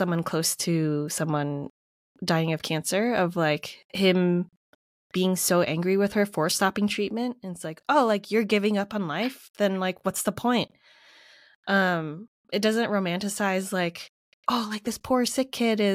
someone close to someone dying of cancer of like him being so angry with her for stopping treatment and it's like oh like you're giving up on life then like what's the point um it doesn't romanticize like oh like this poor sick kid